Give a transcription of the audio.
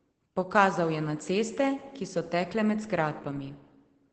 Pokazal je na ceste, ki so tekle med zgradbami.